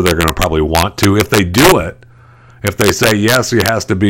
they're going to probably want to. If they do it, if they say yes, he has to be